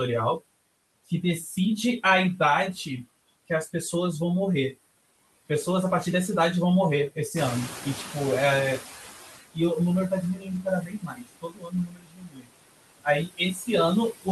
ditatorial, que decide a idade que as pessoas vão morrer. Pessoas a partir dessa idade vão morrer esse ano. E, tipo, é e o número está diminuindo cada vez mais. Todo ano o número diminui. Aí, esse ano, o